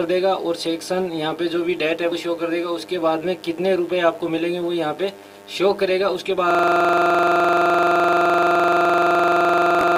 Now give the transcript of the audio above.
कर देगा और सेक्शन यहाँ पे जो भी डेट है वो शो कर देगा उसके बाद में कितने रुपए आपको मिलेंगे वो यहाँ पे शो करेगा उसके बाद जैसे